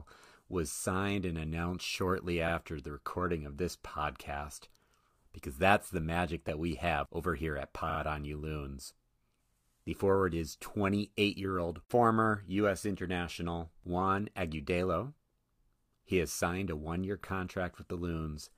was signed and announced shortly after the recording of this podcast, because that's the magic that we have over here at Pod on You Loons. The forward is 28 year old former U.S. international Juan Agudelo. He has signed a one year contract with the Loons.